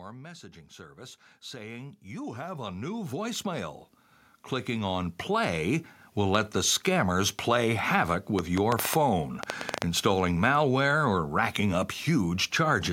messaging service, saying, You have a new voicemail. Clicking on play will let the scammers play havoc with your phone, installing malware or racking up huge charges.